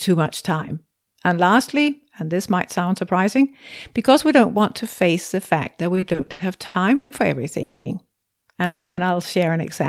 too much time. And lastly, and this might sound surprising, because we don't want to face the fact that we don't have time for everything. And I'll share an example